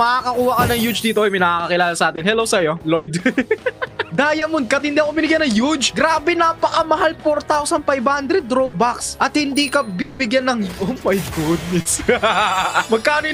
makakakuha ka ng huge dito, may nakakakilala sa atin. Hello sa'yo, Lloyd. Diamond cut, hindi ako binigyan ng huge. Grabe, napakamahal. 4,500 rollbacks. At hindi ka bibigyan ng... Oh my goodness. Magkano yung